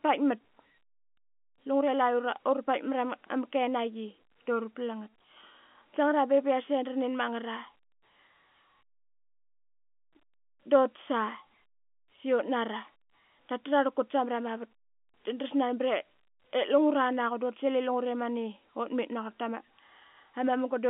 lungre la ura paitmat mrama kenaqi dura plangat. Utdan sangra bevi yase da ranin mangra dutasa saqi utnara dap trarlkut samrama vat. De dra snanbat ip lungra naqua dut sil i lungre mani utmit naquarltam a munga